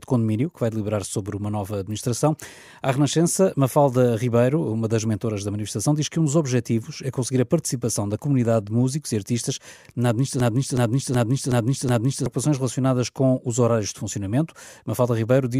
de Condomínio, que vai deliberar sobre uma nova administração. A Renascença, Mafalda Ribeiro, uma das mentoras da manifestação, diz que um dos objetivos é conseguir a participação da comunidade de músicos e artistas na administração preocupações relacionadas com os horários de funcionamento. Mafalda Ribeiro diz